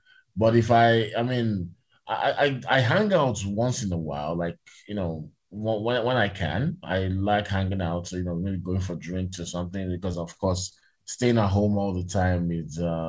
But if I I mean I I, I hang out once in a while, like, you know, when when when I can. I like hanging out, so you know, maybe going for drinks or something because of course staying at home all the time is uh